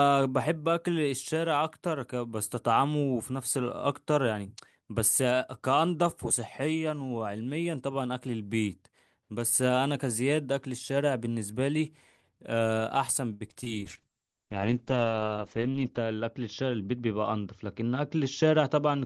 بحب اكل الشارع اكتر ك- بستطعمه في نفس الاكتر يعني بس كانضف وصحيا وعلميا طبعا اكل البيت بس انا كزياد اكل الشارع بالنسبة لي آه، احسن بكتير يعني انت فاهمني انت الاكل الشارع البيت بيبقى انضف لكن اكل الشارع طبعا